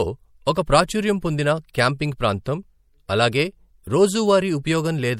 ఒక ప్రాచుర్యం పొందిన క్యాంపింగ్ ప్రాంతం, అలాగే రోజువారీ ఉపయోగం లేదా